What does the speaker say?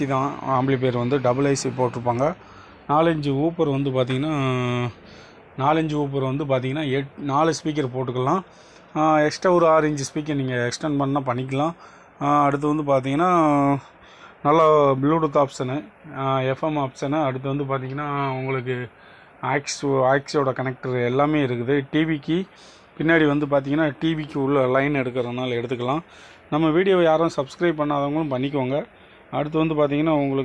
தான் ஆம்பிளி பேர் வந்து டபுள் ஐசி போட்டிருப்பாங்க நாலஞ்சு ஊப்பர் வந்து பார்த்திங்கன்னா நாலஞ்சு ஊப்பர் வந்து பார்த்திங்கன்னா எட் நாலு ஸ்பீக்கர் போட்டுக்கலாம் எக்ஸ்ட்ரா ஒரு ஆறு இன்ச்சு ஸ்பீக்கர் நீங்கள் எக்ஸ்டெண்ட் பண்ணால் பண்ணிக்கலாம் அடுத்து வந்து பார்த்திங்கன்னா நல்லா ப்ளூடூத் ஆப்ஷனு எஃப்எம் ஆப்ஷனு அடுத்து வந்து பார்த்திங்கன்னா உங்களுக்கு ஆக்ஸ் ஆக்ஸோட கனெக்டர் எல்லாமே இருக்குது டிவிக்கு பின்னாடி வந்து பார்த்திங்கன்னா டிவிக்கு உள்ள லைன் எடுக்கிறதுனால எடுத்துக்கலாம் நம்ம வீடியோவை யாரும் சப்ஸ்கிரைப் பண்ணாதவங்களும் பண்ணிக்கோங்க அடுத்து வந்து பார்த்திங்கன்னா உங்களுக்கு